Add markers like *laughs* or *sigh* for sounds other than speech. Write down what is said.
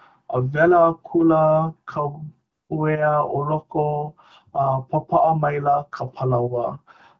a wela akula ka ʻuea o loko *noise* a pāpaʻa maila ka palaoa. *laughs* *noise*